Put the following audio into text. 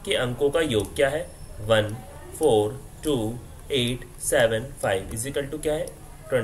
के अंकों का योग क्या है one four two eight seven five is equal to क्या है